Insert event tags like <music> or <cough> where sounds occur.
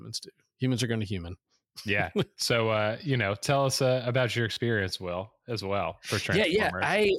humans do. Humans are going to human. yeah. <laughs> So uh, you know, tell us uh, about your experience, Will, as well for Transformers. Yeah, yeah. I